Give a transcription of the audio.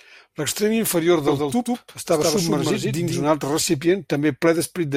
L'extrem inferior del tub estava submergit dins un altre recipient també ple d'esperit